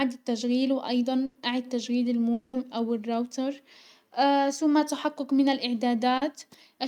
تشغيله، ايضا اعد تشغيل المودم او الراوتر، سم تحقق من الاعدادات